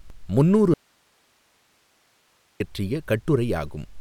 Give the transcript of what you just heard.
முந்நூறு இயற்றிய கட்டுரையாகும்.